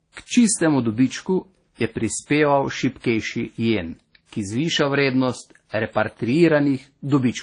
K čistemu dobičku je prispeval šibkejši jen, ki zviša vrednost repatriiranih dobičkov.